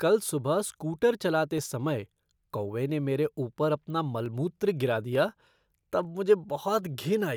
कल सुबह स्कूटर चलाते समय कौवे ने मेरे ऊपर अपना मलमूत्र गिरा दिया तब मुझे बहुत घिन आई।